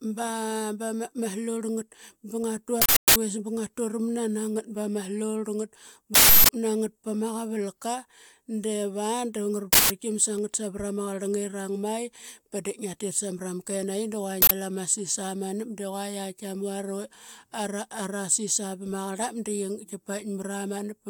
ba ma stori ngat ba ngatu aa ngara vuris ba ngaturan nanangat ba ba slorlngat ba bup nangat pa ma qavalka. Daiva da ngara pritkiam ngat savara ma qarlang irang mai, ba div ngia tit samra ma kenaqi du qua ngia lu ama sis amenap da qua qiatk kia mu arasis aa vama qarlap da qi paikmara manap pa